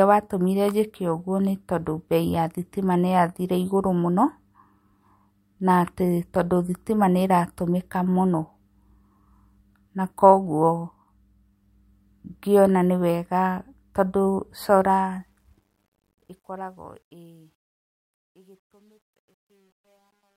watũmĩre njĩke ũguo, nĩ tondũ mbei ya thitima nĩyathire igũrũ mũno. Na atĩ, tondũ thitima nĩ ĩratũmĩka mũno, na koguo ngĩona nĩ wega tondũ solar ikoragwo ĩkĩheyanwo